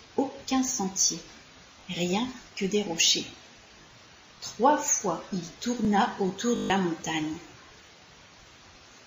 aucun sentier, rien que des rochers. Trois fois il tourna autour la montagne.